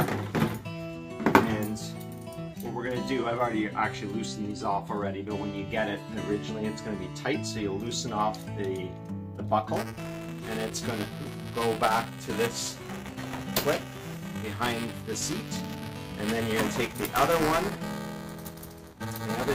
the, and what we're gonna do, I've already actually loosened these off already, but when you get it, originally it's gonna be tight, so you loosen off the, the buckle, and it's gonna go back to this clip behind the seat, and then you're gonna take the other one on the other